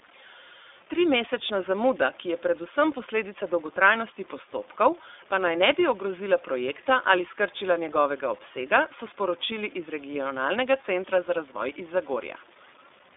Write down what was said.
Trimesečna zamuda, ki je predvsem posledica dolgotrajnosti postopkov, pa naj ne bi ogrozila projekta ali skrčila njegovega obsega, so sporočili iz Regionalnega centra za razvoj iz Zagorja.